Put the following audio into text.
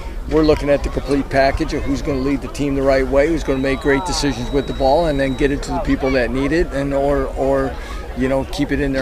we're looking at the complete package of who's going to lead the team the right way, who's going to make great decisions with the ball, and then get it to the people that need it, and or or you know keep it in their